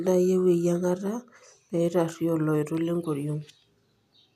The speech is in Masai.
na iyieu eyiangata peitario oloito lenkorong.